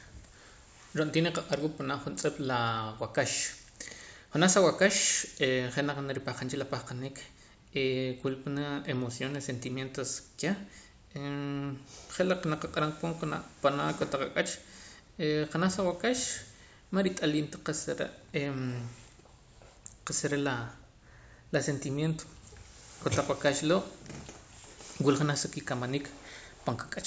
Ro'ntii naqaq'arwa pana' juntz'ep laa waakax janaj sa waakax ee je' naripahqaam cha la pahqanik wula panaa' emociones sentimientos keh je' la naqaq'aram koon panaa' la kotaq ak'ach ee janaj sa waakax marit'aliim ta qa'sa re' em qa'sa re' laa la sentimiento kotaq waakax loo' wula janaj si kikamaniik pan qak'achariik